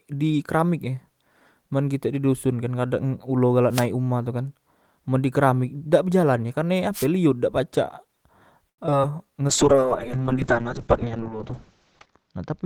di keramik e men kitek di doson kan kadang ulo galak naek uma tu kan men di keramik dak bejalan ye karne ape liyut dak pacak eh ngesur awake kan men ditanah cepat nian ulo tu nah tapi